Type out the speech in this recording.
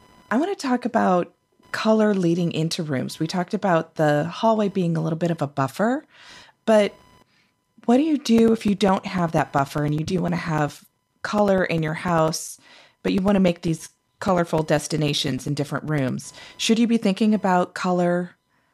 I want to talk about color leading into rooms. We talked about the hallway being a little bit of a buffer, but what do you do if you don't have that buffer and you do want to have color in your house, but you want to make these colorful destinations in different rooms? Should you be thinking about color